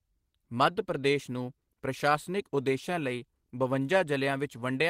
ਮੱਧ ਪ੍ਰਦੇਸ਼ ਨੂੰ ਪ੍ਰਸ਼ਾਸਨਿਕ ਉਦੇਸ਼ਾਂ ਲਈ ਬਵੰਜਾ ਜ਼ਿਲ੍ਹਿਆਂ ਵਿੱਚ ਵੰਡਿਆ